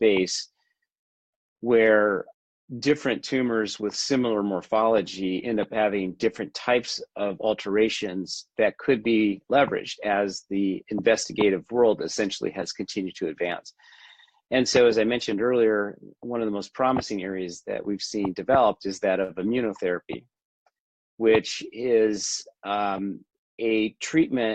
space where different tumors with similar morphology end up having different types of alterations that could be leveraged as the investigative world essentially has continued to advance. And so, as I mentioned earlier, one of the most promising areas that we've seen developed is that of immunotherapy, which is um, a treatment